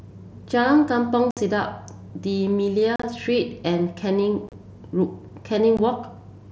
Jalan Kampong Siglap D'Almeida Street and Canning Canning Walk